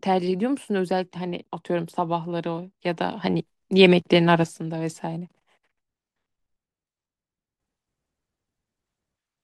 tercih ediyor musun özellikle hani atıyorum sabahları o ya da hani yemeklerin arasında vesaire.